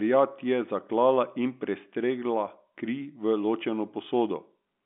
Perjad je zaklala in prestregla kri v lončeno posodo.